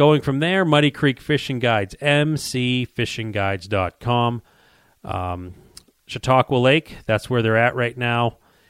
Going from there, Muddy Creek Fishing Guides, mcfishingguides.com. Um, Chautauqua Lake, that's where they're at right now.